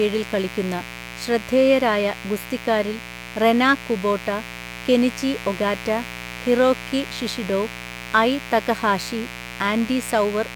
കീഴിൽ കളിക്കുന്ന ശ്രദ്ധേയരായ ഗുസ്തിക്കാരിൽ Rena Kubota, Kenichi Ogata, Hiroki Shishido, Ai Takahashi, Andy Souwer